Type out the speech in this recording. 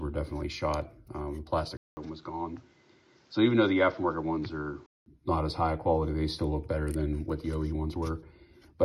were definitely shot. Um, the plastic chrome was gone. So even though the aftermarket ones are not as high quality. They still look better than what the OE ones were. But